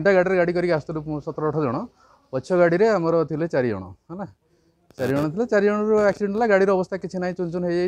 ତିନିଟା ଗାଡ଼ିରେ ଗାଡ଼ି କରିକି ଆସିଥିଲୁ ସତର ଅଠର ଜଣ ପଛ ଗାଡ଼ିରେ ଆମର ଥିଲେ ଚାରି ଜଣ ହେଲା ଚାରି ଜଣ ଥିଲେ ଚାରି ଜଣରୁ ଆକ୍ସିଡେଣ୍ଟ ହେଲା ଗାଡ଼ିର ଅବସ୍ଥା କିଛି ନାହିଁ ଚୁନଚୁନ ହେଇଯାଇଛି